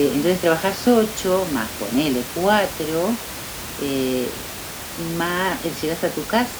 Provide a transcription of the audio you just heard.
entonces trabajás ocho, más ponele cuatro, eh, más eh, llegás a tu casa